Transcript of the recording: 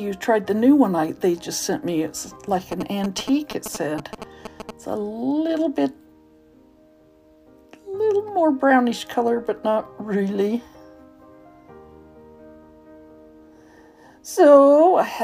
have tried the new one I they just sent me. It's like an antique. It said it's a little bit, little more brownish color, but not really. So I had